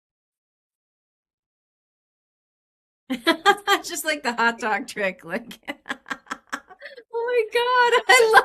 Just like the hot dog trick, like Oh my God, I